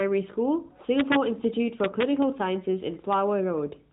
Primary School Singapore Institute for Clinical Sciences and Flower Road